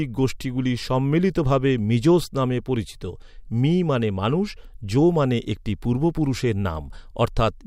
গোষ্ঠীগুলি সম্মিলিতভাবে মিজোস নামে পরিচিত, মি মানে মানুষ, জো মানে একটি পূর্বপুরুষের নাম, অর্থাৎ